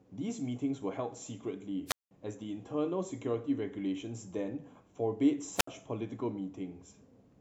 these meetings were held secretly as the internal security regulations then forbade such political meetings